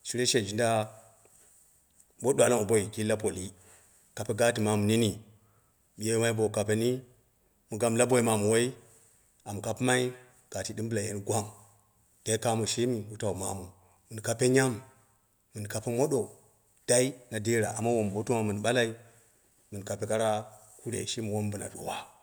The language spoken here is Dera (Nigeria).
she jina bo dwal maboi ki la poli, min kape gaati mamu nini, me bo kapeni mu gamu laboi mi amu woi amu kanma ki gaati ɗɨm bila yeni gwang dai kamo shimi wutau mamu min kape nyam, min kape moɗo, dai na dera amma wonbo tuma mɨ mɨn ɓale min kape kara kure shimi wom ɗuwa.